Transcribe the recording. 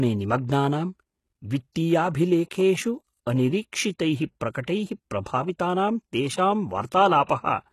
निमग्नानां, वित्तीयाभिलेखेषु अनिरीक्षितैः प्रकटैः प्रभावितानां तेषां वार्तालापः